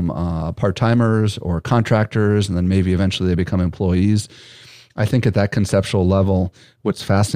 uh, part-timers or contractors and then maybe eventually they become employees I think at that conceptual level, what's fascinating